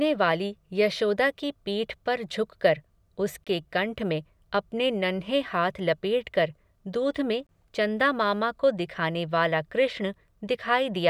दुहनेवाली, यशोदा की पीठ पर झुककर, उसके कंठ में, अपने नन्हें हाथ लपेटकर, दूध में, चन्दामामा को दिखानेवाला कृष्ण, दिखाई दिया